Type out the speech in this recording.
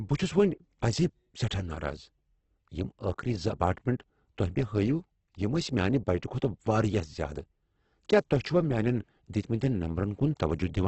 بہٕ چُھس ؤنۍ پٔزی سیٹھاہ ناراض۔ یم آخری زٕ اپارٹمنٹ تۄہہ مےٚ ہٲوۍوٕ یِم ٲسۍ میانہِ بجٹہٕ کھۄتہٕ واریاہ زیادٕ۔ کیا تُہۍ چھِوا میانین دِتۍمتین نمبرن كُن توجہ دِوان